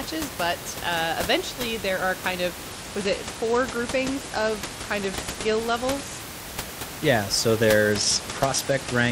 matches, but uh, eventually there are kind of, was it four groupings of kind of skill levels? Yeah, so there's prospect rank,